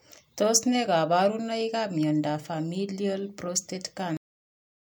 Tos ne kaborunoikap miondop Familial prostate cancer?